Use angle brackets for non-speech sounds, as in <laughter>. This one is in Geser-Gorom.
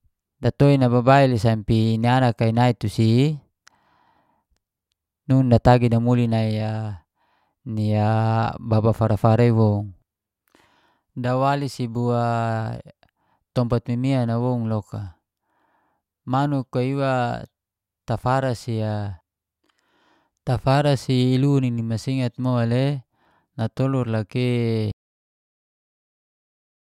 natoin nababail i sampe ni anak i nai tua si nun datagi namuli nai a ni <hesitation> ni baba fara-fara i woun. Daawali si bua tompat mimian awoun loka. manuk i iwa tafar si ilu nini masingat mole natolur lake